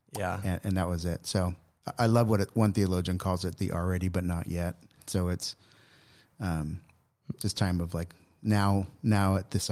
yeah. And, and, that was it. So I love what it, one theologian calls it the already but not yet. So it's um, this time of like now, now at the